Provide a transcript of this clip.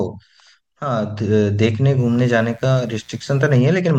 हाँ द- देखने घूमने जाने का रिस्ट्रिक्शन तो नहीं है लेकिन